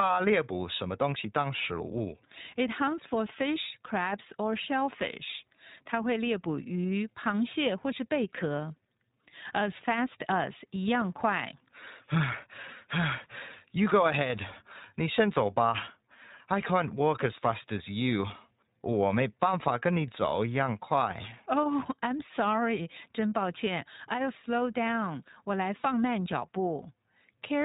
It hunts for fish, crabs or shellfish. 它会猎捕鱼、螃蟹或是贝壳。As fast as 一样快。You go ahead. 你先走吧。I can can't walk as fast as you. 我没办法跟你走一样快。Oh, i am sorry. 真抱歉。sorry，真抱歉。I'll slow down. 我来放慢脚步。